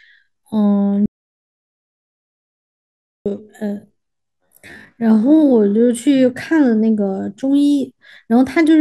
嗯，准，然后我就去看了那个中医，然后他就